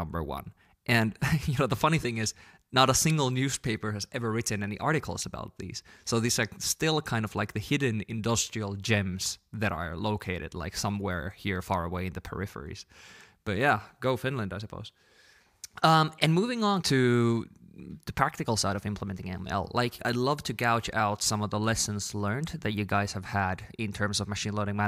number one. And you know the funny thing is, not a single newspaper has ever written any articles about these. So these are still kind of like the hidden industrial gems that are located like somewhere here far away in the peripheries. But yeah, go Finland, I suppose. Um, and moving on to the practical side of implementing ML. Like, I'd love to gouge out some of the lessons learned that you guys have had in terms of machine learning